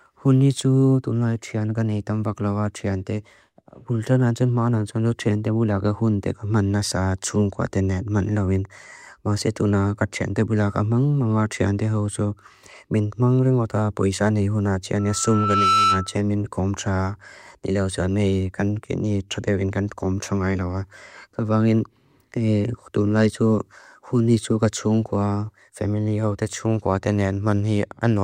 ḏún ní tsu tún lái tsián ganeitámbák láuá tsiánte, búl tán ántsán mán ántsán tsiánte búláka húnde ka man ásá tsiúng kua tén át man láuín. Wáa sé tún lái ká tsiánte búláka máng máng wáa tsiánte háu tsuá, min tmáng ring átá búi sáni húna tsiáni ásúm ganei húna tsiáni min kómsa ní láu sámi kán kéni tsúte vin kán kómsa ngái láuá. ḏún ní tsu tún lái tsu húni tsu ka tsiúng kua, femeni hau té tsiúng kua tén át man hí án